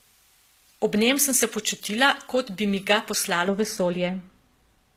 Ob njem sem se počutila, kot bi mi ga poslalo vesolje.